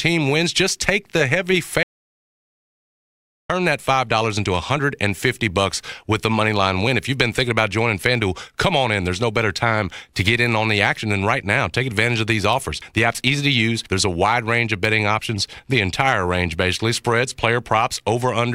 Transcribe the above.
team wins, just take the heavy favorite Turn that $5 into 150 bucks with the money line win. If you've been thinking about joining FanDuel, come on in. There's no better time to get in on the action than right now. Take advantage of these offers. The app's easy to use. There's a wide range of betting options, the entire range basically, spreads, player props, over unders,